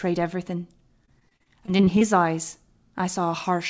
betrayed everything. And in his eyes, I saw a harsh